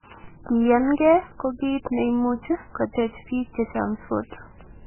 Kiyaankee ko kiit neimuchi kotech piik chechomdos